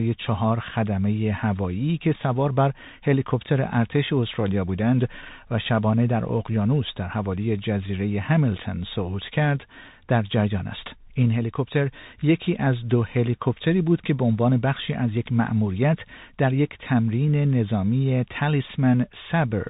چهار خدمه هوایی که سوار بر هلیکوپتر ارتش استرالیا بودند و شبانه در اقیانوس در حوالی جزیره همیلتن صعود کرد در جریان است. این هلیکوپتر یکی از دو هلیکوپتری بود که به عنوان بخشی از یک مأموریت در یک تمرین نظامی تالیسمن سبر